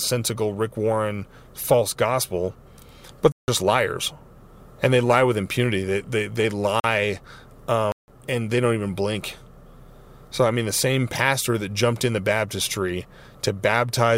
nonsensical Rick Warren false gospel, but just liars, and they lie with impunity. They they they lie, um, and they don't even blink. So I mean, the same pastor that jumped in the baptistry to baptize